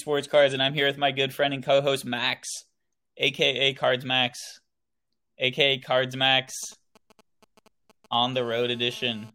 Sports Cards, and I'm here with my good friend and co host, Max, aka Cards Max, aka Cards Max on the road edition.